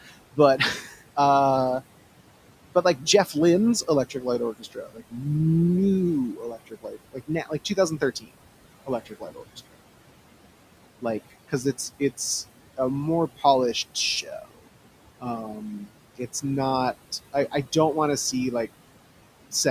but uh, but like Jeff Lynne's Electric Light Orchestra, like new Electric Light, like now, like 2013 Electric Light Orchestra, like because it's it's a more polished show. Um, it's not. I I don't want to see like